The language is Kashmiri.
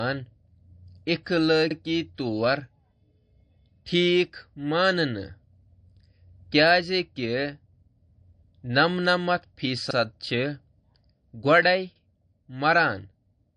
عالمی اتفاق رائے سۭتۍ غأر اخلاقی سمجھنہٕ یوان، تہٕ مجرمانہ قانون کہ ذریعہٕ گژھہٕ